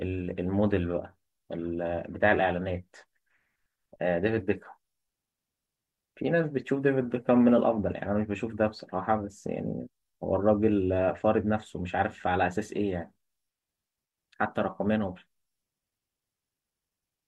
ال- الموديل بقى ال- بتاع الإعلانات آه، ديفيد بيكهام في ناس بتشوف ديفيد بيكهام من الأفضل يعني أنا مش بشوف ده بصراحة بس يعني هو الراجل آه، فارض نفسه مش عارف على أساس إيه يعني حتى رقميا هو مش-